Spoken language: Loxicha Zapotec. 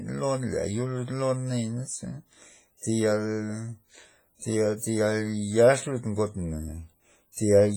lon lea yo lud lon mbay naza tayal- tayal- tayal yax lud ngot na tayal